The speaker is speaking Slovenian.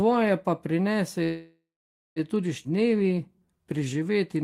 Svoje pa prinesejo tudi dnevi, preživeti